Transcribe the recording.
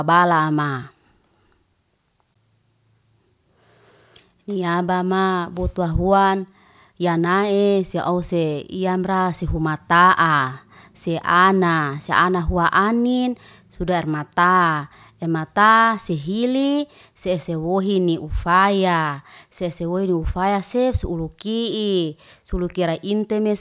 wabala ma. niabama botowa huan, ya nae se ose. Iyamra sifumataa se ana, se ana hua anin sudarmataa. Yamataa se hili se sewohi ni ufaya, se sewohi ni ufaya se seuluki'i. Se ulukiya rai intemese